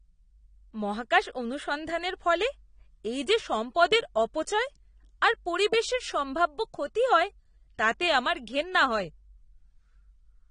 মহাকাশ অনুসন্ধানের ফলে এই যে সম্পদের অপচয় আর পরিবেশের সম্ভাব্য ক্ষতি হয় তাতে আমার ঘেন্না হয়।